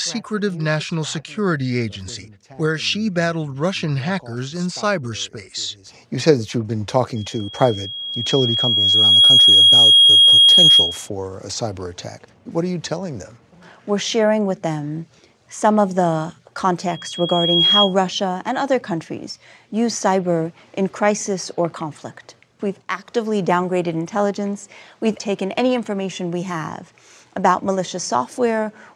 secretive National Security Agency, where she battled Russian hackers in cyberspace. You said that you've been talking to private utility companies around the country about the potential for a cyber attack. What are you telling them? We're sharing with them some of the context regarding how Russia and other countries use cyber in crisis or conflict. We've actively downgraded intelligence. We've taken any information we have about malicious software